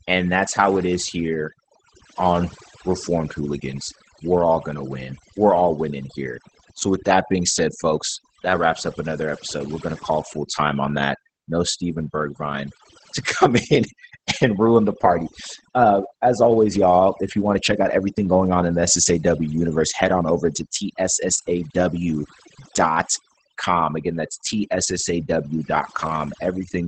and that's how it is here on Reformed Hooligans. We're all gonna win. We're all winning here. So, with that being said, folks that wraps up another episode. We're going to call full time on that. No Steven Bergwijn to come in and ruin the party. Uh, as always, y'all, if you want to check out everything going on in the SSAW universe, head on over to tssaw.com. Again, that's tssaw.com. Everything